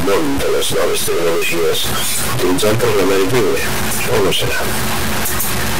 món de les noves tecnologies utilitzant programari lliure o no serà.